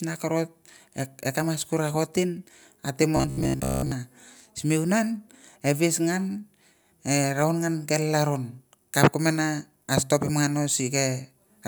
misna korot eh kamus rakot nin ate muang sihhipar ma simiwunan eh whis ngan eh raun ngan ke laron kap ku mene a stopim ngan nosiken